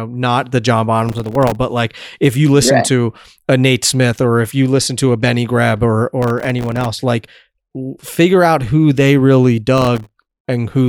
not the John Bonhams of the world, but like if you listen yeah. to a Nate Smith or if you listen to a Benny Greb or or anyone else, like figure out who they really dug and who